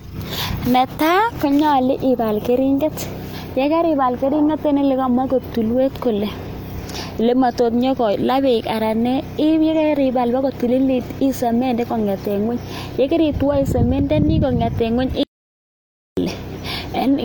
Netai konyulo ibal keringet, ye keibal keringet en ole kamach koik tulwet kole lematot konyokala beek anan nee, ye keibal bagotililit isemenden kong'eten ng'weny ye keritwo isemendeni kong'eten ng'weny selele,